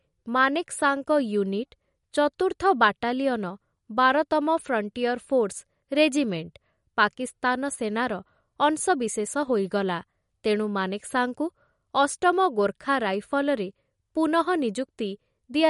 ମାନେକ୍‌ଶାଙ୍କ unit, ଚତୁର୍ଥ battalion, ବାର ତମ ଫ୍ରଣ୍ଟିୟର ଫୋର୍ସ ରେଜିମେଣ୍ଟ, ପାକିସ୍ତାନ ସେନାର ଅଂଶବିଶେଷ ହୋଇଗଲା, ତେଣୁ ମାନେକ୍‌ଶା‌ଙ୍କୁ ଅଷ୍ଟମ ଗୋର୍ଖା ରାଇଫଲରେ ପୁନଃନିଯୁକ୍ତି